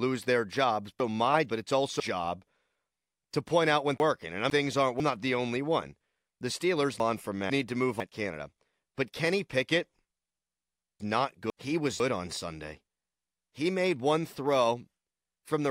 lose their jobs, but it's also my job to point out when things aren't working. And I'm not the only one. The Steelers need to move on from Matt Canada. But Kenny Pickett, he was not good on Sunday. He made one throw from the